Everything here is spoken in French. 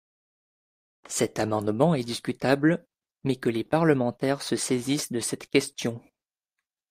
Cet amendement est discutable, mais que les parlementaires se saisissent de cette question